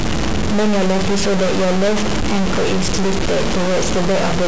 bend your left so that your left ankle is lifted towards the back of the